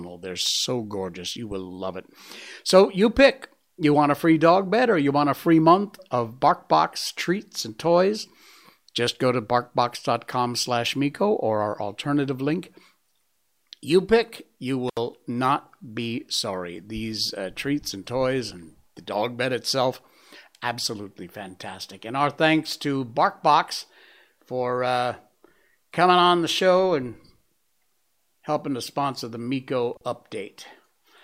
They're so gorgeous. You will love it. So you pick. You want a free dog bed or you want a free month of BarkBox treats and toys? Just go to barkbox.com slash Miko or our alternative link. You pick, you will not be sorry. These uh, treats and toys and the dog bed itself, absolutely fantastic. And our thanks to Barkbox for uh, coming on the show and helping to sponsor the Miko update.